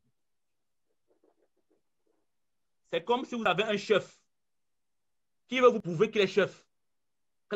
C'est comme si vous avez un chef qui veut vous prouver qu'il est chef. Quand